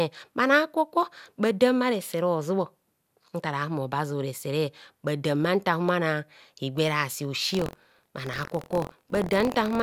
bhanai akwo kwo bhadam bhare sere hozubh ntara humi be mma zub resere bhadama nta humo be anang higwa eresi osi bhanai akwo kwo bhadam nta huma